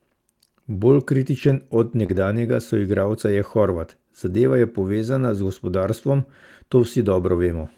Bolj kritičen od nekdanjega soigralca je Horvat: "Zadeva je povezana z gospodarstvom, to vsi dobro vemo.